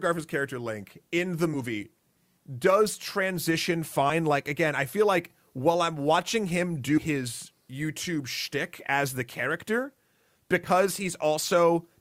Garfield's character Link in the movie, does transition fine. Like again, I feel like while I'm watching him do his YouTube shtick as the character, because he's also